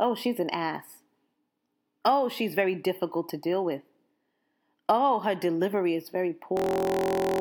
Oh, she's an ass. Oh, she's very difficult to deal with. Oh, her delivery is very poor.